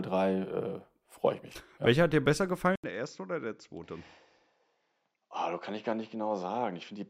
3 äh, freue ich mich. Ja. Welcher hat dir besser gefallen, der erste oder der zweite? Ah, oh, da kann ich gar nicht genau sagen. Ich finde die